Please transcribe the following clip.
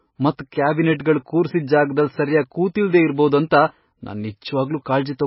ಮತ್ ಕ್ಯಾಬಿನೆಟ್ಗಳ್ ಕೂರ್ಸಿದ್ ಜಾಗದಲ್ ಸರ್ಯಾಗಿ ಕೂತಿಲ್ದೆ ಇರ್ಬೊದ್ ಅಂತ ನಾನ್ ನಿಜ್ವಾಗ್ಲೂ ಕಾಳ್ಜಿ